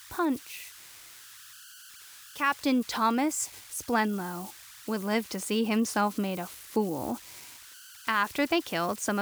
punch. Captain Thomas Spenlow would live to see himself made a fool after they killed some